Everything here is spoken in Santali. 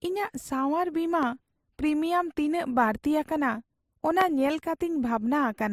ᱤᱧᱟᱹᱜ ᱥᱟᱣᱟᱨ ᱵᱤᱢᱟᱹ ᱯᱨᱤᱢᱤᱭᱟᱢ ᱛᱤᱱᱟᱹᱜ ᱵᱟᱹᱲᱛᱤ ᱟᱠᱟᱱᱟ ᱚᱱᱟ ᱧᱮᱞ ᱠᱟᱛᱮᱧ ᱵᱷᱟᱵᱽᱱᱟ ᱟᱠᱟᱱᱟ